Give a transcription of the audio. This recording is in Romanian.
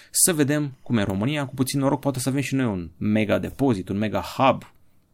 Să vedem cum e România, cu puțin noroc poate să avem și noi un mega depozit, un mega hub,